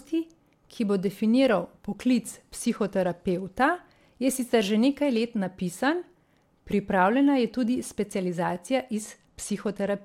ki bo definiral poklic psihoterapevta, je sicer že nekaj let napisan, pripravljena je tudi specializacija iz psihoterapije.